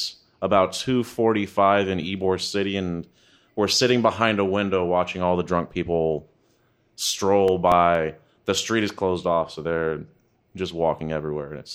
about 2:45 in Ybor City and we're sitting behind a window watching all the drunk people stroll by. The street is closed off, so they're just walking everywhere and it's